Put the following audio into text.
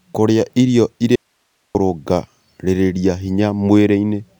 Kũrĩa irio ĩrĩ kũrũngagĩrĩrĩa hinya mwrĩĩnĩ